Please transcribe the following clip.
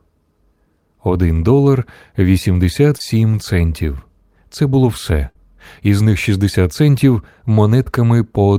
1 долар 87 центів. Це було все. Із них 60 центів монетками по